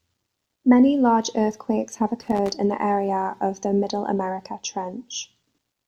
Many large earthquakes have occurred in the area of the Middle America Trench.